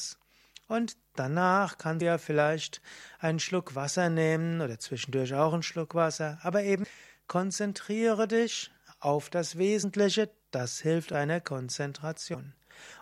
Und Danach kannst ja vielleicht einen Schluck Wasser nehmen oder zwischendurch auch einen Schluck Wasser, aber eben konzentriere dich auf das Wesentliche, das hilft deiner Konzentration.